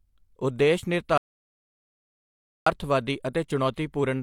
ਉਦੇਸ਼ ਨਿਰਧਾਰਤ ਯਥਾਰਥਵਾਦੀ ਅਤੇ ਚੁਣੌਤੀਪੂਰਨ